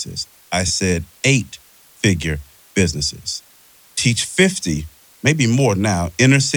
I said eight figure businesses. Teach 50, maybe more now, inner city